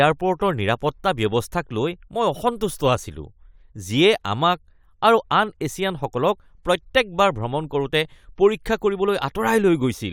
এয়াৰপৰ্টৰ নিৰাপত্তা ব্যৱস্থাক লৈ মই অসন্তুষ্ট হৈছিলোঁ যিয়ে আমাক আৰু আন এছিয়ানসকলক প্ৰত্যেকবাৰ ভ্ৰমণ কৰোঁতে পৰীক্ষা কৰিবলৈ আঁতৰাই লৈ গৈছিল।